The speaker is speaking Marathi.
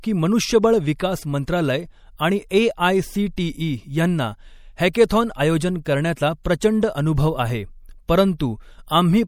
की मनुष्यबळ विकास मंत्रालय आणि एआयसीटीई यांना हॅकॆथॉन आयोजन करण्याचा प्रचंड अनुभव आहे, परंतु आम्ही